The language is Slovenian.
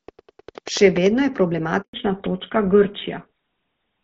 Še vedno je problematična točka Grčija.